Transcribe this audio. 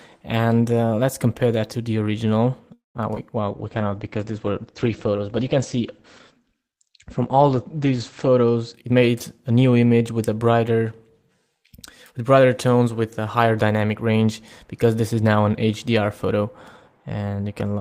And uh, let's compare that to the original. Uh, we, well, we cannot because these were three photos, but you can see from all the, these photos, it made a new image with a brighter with brighter tones with a higher dynamic range because this is now an HDR photo and you can